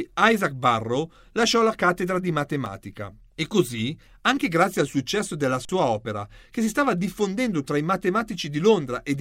Isaac Barrow lasciò la cattedra di matematica e così, anche grazie al successo della sua opera, che si stava diffondendo tra i matematici di Londra e